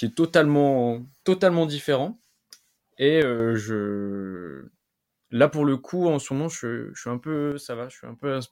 est totalement, totalement différent. Et euh, je, là pour le coup, en ce moment, je, suis un peu, ça va, je suis un peu